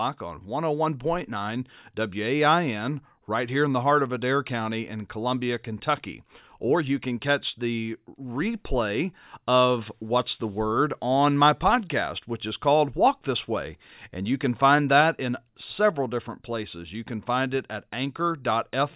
on 101.9 WAIN right here in the heart of Adair County in Columbia, Kentucky or you can catch the replay of What's the Word on my podcast, which is called Walk This Way. And you can find that in several different places. You can find it at anchor.fm